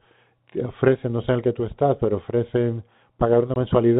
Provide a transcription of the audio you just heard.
te ofrecen, no sé en el que tú estás, pero ofrecen pagar una mensualidad